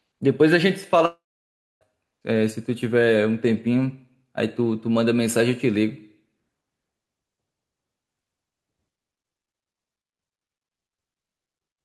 Depois a gente se fala É, se tu tiver um tempinho, aí tu, tu manda mensagem, eu te ligo.